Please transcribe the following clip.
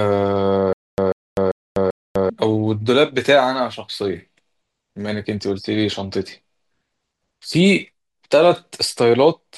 آه، أو الدولاب بتاعي أنا شخصيا بما إنك أنت قلت لي شنطتي في تلات ستايلات